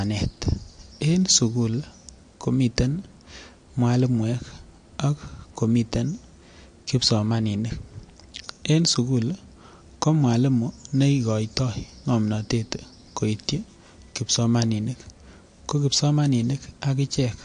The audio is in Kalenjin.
somanet en sukul komiten mwalimuek ak komiten kipsomaninik mwalimuek ko igoitoi ngomnatet koityi kipsomaninik ko kipsomaninik agichek